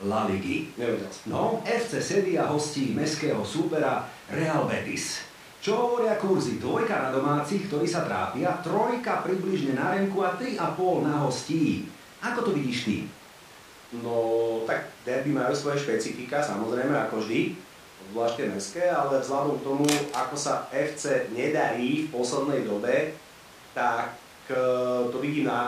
La Ligy. Nevedel som. No, FC Sevilla hostí meského súpera Real Betis. Čo hovoria kurzy? Dvojka na domácich, ktorí sa trápia, trojka približne na Remku a tri a pol na hostí. Ako to vidíš ty? No, tak derby majú svoje špecifika, samozrejme, ako vždy, obzvlášť tie meské, ale vzhľadom k tomu, ako sa FC nedarí v poslednej dobe, tak eh, to vidím na